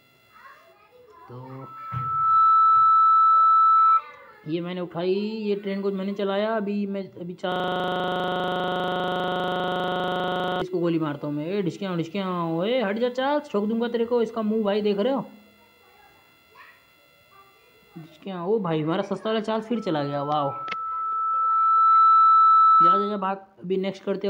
तो ये मैंने उठाई ये ट्रेन को मैंने चलाया अभी मैं अभी चार्ल्स इसको गोली मारता हूँ मैं ए डिस्किया आऊँ ए हट जा चार्ल्स ठोक दूंगा तेरे को इसका मुंह भाई देख रहे हो आ ओ भाई हमारा सस्ता वाला चार्ल्स फिर चला गया वाह जा जा जा भाग अभी नेक्स्ट करते